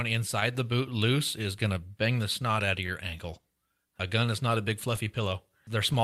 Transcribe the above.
inside the boot loose is going to bang the snot out of your ankle. A gun is not a big fluffy pillow. They're small,